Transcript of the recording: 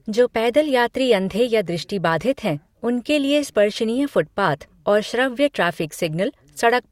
जो पैदल यात्री अंधे या दृष्टिबाधित हैं, उनके लिए स्पर्शनीय फुटपाथ और श्रव्य ट्रैफिक सिग्नल, सड़क